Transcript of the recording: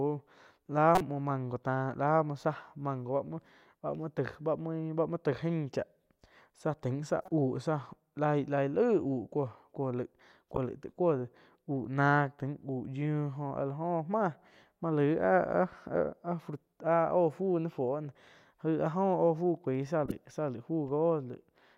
láh muoh muooh, láh muoh muoh mango táh muh záh mango báh, muoh bá muo taih ain cháh, záh tain záh úh laig-laig laíh cuo-cuo laig taih kuo de úh náh tain uh yiuh joh áh la joh máh joh laih áh-áh, áh oh fúh nain fuo noh áh joh óh fu cuaih záh, laig fu goh laih